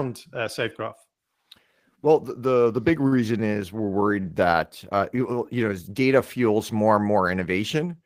uh, safegraph well, the, the, the big reason is we're worried that you know as data fuels more and more innovation,